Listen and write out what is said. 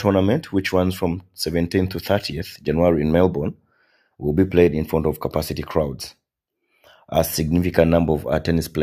tournament, which runs from 17th to 30th January in Melbourne, will be played in front of capacity crowds a significant number of our uh, tennis